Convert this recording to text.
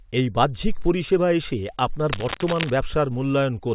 এই বাহ্যিক পরিষেবা এসে আপনার বর্তমান ব্যবসার মূল্যায়ন